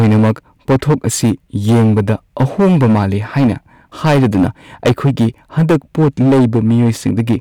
ꯑꯣꯏꯅꯃꯛ, ꯄꯣꯠꯊꯣꯛ ꯑꯁꯤ ꯌꯦꯡꯕꯗ ꯑꯍꯣꯡꯕ ꯃꯥꯜꯂꯤ ꯍꯥꯏꯅ ꯍꯥꯏꯔꯗꯨꯅ ꯑꯩꯈꯣꯏꯒꯤ ꯍꯟꯗꯛ ꯄꯣꯠ ꯂꯩꯕ ꯃꯤꯑꯣꯏꯁꯤꯡꯗꯒꯤ